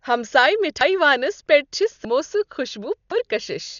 ہمسایہ مٹھایہ وانس پیٹھ چھِ ِ سموسُک خوشبوُ پُر کشش ۔